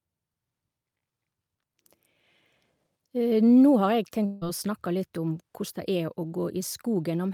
Nå har jeg tenkt å snakke litt om koss det er å gå i skogen om